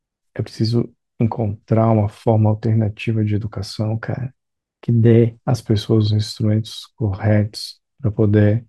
é preciso encontrar uma forma alternativa de educação, cara, que dê às pessoas os instrumentos corretos para poder